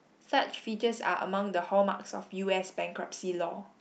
such features are among the hallmarks of U S bankruptcy law